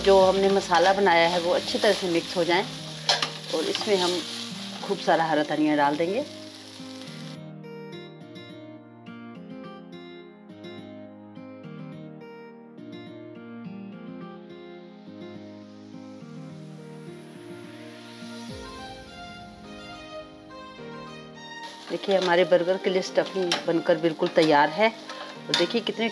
जो हमने मसाला बनाया है वो अच्छी तरह से मिक्स हो जाए और इसमें हम खूब सारा हरा धनिया डाल देंगे देखिए हमारे बर्गर के लिए स्टफिंग बनकर बिल्कुल तैयार है और देखिए कितनी